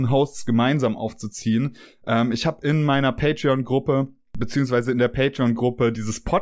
Hosts gemeinsam aufzuziehen. Ähm, ich habe in meiner Patreon-Gruppe beziehungsweise in der Patreon-Gruppe dieses